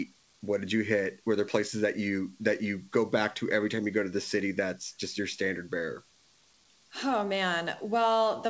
What did you hit? Were there places that you that you go back to every time you go to the city? That's just your standard bearer. Oh man. Well, the